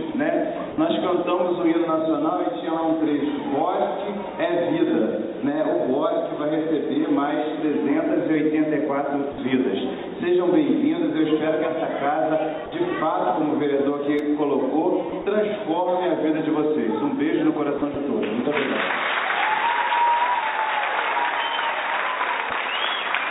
né? Nós cantamos o hino nacional e tinha lá um trecho, bosque é vida, né? O bosque vai receber mais 384 vidas. Sejam bem-vindos, eu espero que essa casa, de fato, como o vereador aqui colocou, transforme a vida de vocês. Um beijo no coração de todos.